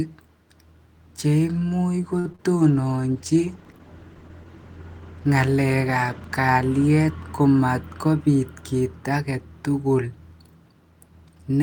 cheimuch kotononchi ngaleek ab kalyet komatkobiit kiit agetul